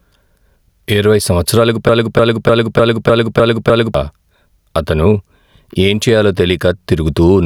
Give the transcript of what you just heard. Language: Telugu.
ఇరవై సంవత్సరాలకు అతను ఏంచేయాలో తెలీక తిరుగుతూ